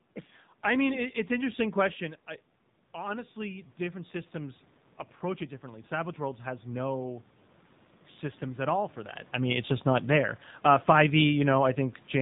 I mean, it's interesting question. I honestly, different systems approach it differently. Savage Worlds has no systems at all for that. I mean, it's just not there. Uh, 5e, you know, I think